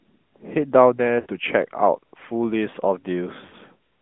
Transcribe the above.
head down here to check out full list of deals